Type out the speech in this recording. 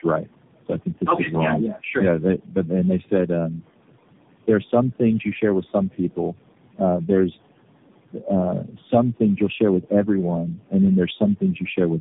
right. So I think this okay, is wrong. Yeah, yeah, sure. Yeah, they, but and they said um, there are some things you share with some people. Uh, there's uh, some things you'll share with everyone, and then there's some things you share with